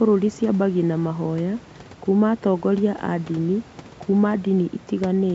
bũrũri ciambagia na mahoya kuma atongoria a ndini kuma ndini itiganĩte.